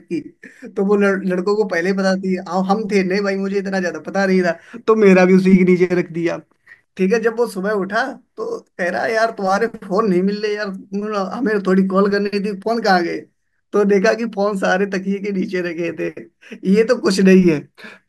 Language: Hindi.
की तो वो लड़, लड़कों को पहले ही पता थी हाँ हम थे नहीं भाई मुझे इतना ज्यादा पता नहीं था तो मेरा भी उसी के नीचे रख दिया ठीक है जब वो सुबह उठा तो कह रहा यार तुम्हारे फोन नहीं मिल रहे यार तुम ना- हमें थोड़ी कॉल करनी थी फोन कहाँ गए तो देखा कि फोन सारे तकिए के नीचे रखे थे ये तो कुछ नहीं है